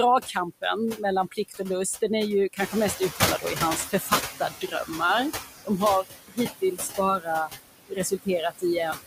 dragkampen mellan plikt och lust. Den är ju kanske mest uttalad då i hans författardrömmar. De har hittills bara resulterat i